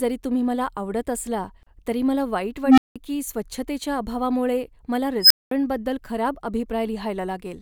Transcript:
जरी तुम्ही मला आवडत असला, तरी मला वाईट की स्वच्छतेच्या अभावामुळे मला रेस्टॉरंटबद्दल खराब अभिप्राय लिहायला लागेल.